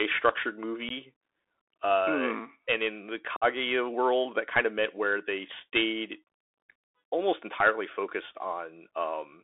a structured movie. Uh, mm. And in the Kaguya world, that kind of meant where they stayed almost entirely focused on um,